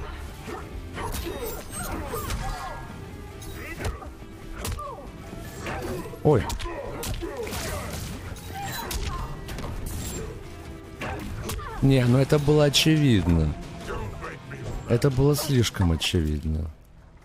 Ой. Не, ну это было очевидно. Это было слишком очевидно.